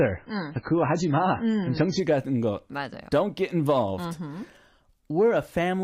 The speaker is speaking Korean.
either. 음. 그거 하지 마. 음. 정치 같은 거. 맞아요. Don't get involved. 음흠. We're a family